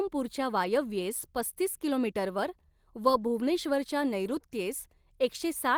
बेरहमपूरच्या वायव्येस पस्तीस किलोमीटरवर व भुवनेश्वरच्या नैऋत्येस एकशे साठ